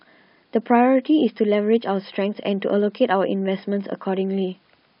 the priority is to leverage our strengths and to allocate our investments accordingly